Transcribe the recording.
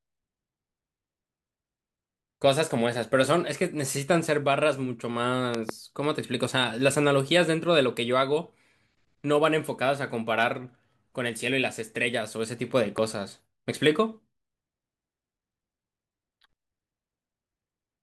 Cosas como esas, pero son, es que necesitan ser barras mucho más, ¿cómo te explico? O sea, las analogías dentro de lo que yo hago no van enfocadas a comparar con el cielo y las estrellas o ese tipo de cosas. ¿Me explico?